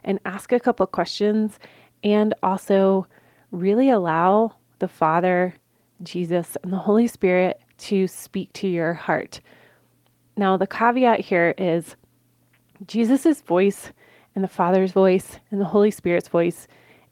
and ask a couple questions and also really allow the Father, Jesus, and the Holy Spirit to speak to your heart. Now, the caveat here is Jesus' voice and the Father's voice and the Holy Spirit's voice